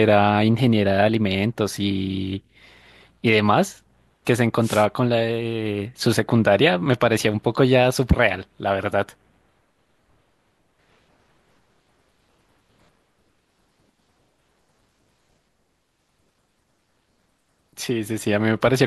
era ingeniera de alimentos y y demás, que se encontraba con la de su secundaria, me parecía un poco ya subreal, la verdad. Sí, sí, sí, a mí me pareció